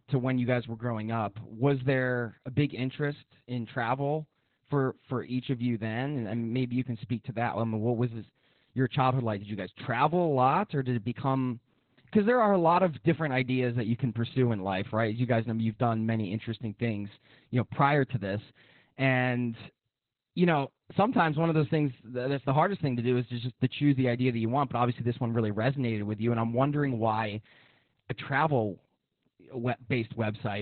to when you guys were growing up, was there a big interest in travel for for each of you then? And, maybe you can speak to that. I mean, what was this, your childhood like? Did you guys travel a lot, or did it become? Because there are a lot of different ideas that you can pursue in life, right? As you guys know, you've done many interesting things, you know, prior to this, and you know, sometimes one of those things that's the hardest thing to do is just to choose the idea that you want. But obviously, this one really resonated with you, and I'm wondering why a travel web based website,